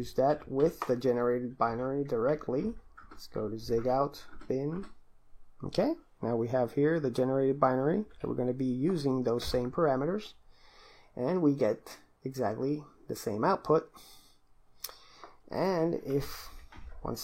that with the generated binary directly. Let's go to zig out bin. Okay, now we have here the generated binary we're going to be using those same parameters and we get exactly the same output. And if once